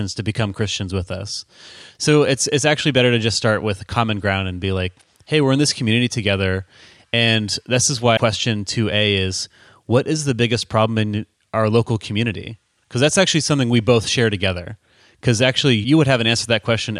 to become Christians with us. So it's, it's actually better to just start with common ground and be like, hey, we're in this community together. And this is why question 2A is what is the biggest problem in our local community? Because that's actually something we both share together because actually you would have an answer to that question